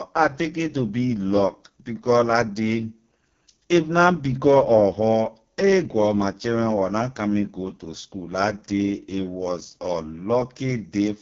I take a to be luck becor la day if na becor of her ay god my children wor na coming go to school la day a was a lucky day